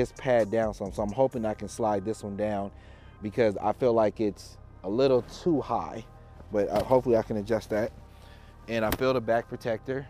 this pad down some, so I'm hoping I can slide this one down because I feel like it's a little too high, but uh, hopefully I can adjust that and I filled a back protector.